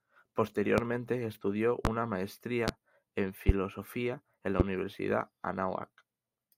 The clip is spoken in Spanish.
Posteriormente estudió una maestría en filosofía en la Universidad Anáhuac.